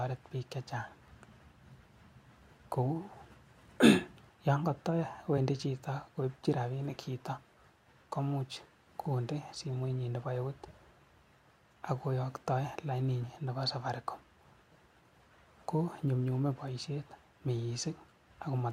biik chechang. Kou yan katawendi chito koipchin rapinik chito komuch kondee simoinyin nebo eut ako yoktoen laininyin nebo safaricom, konyumnyumei boisiet mising ako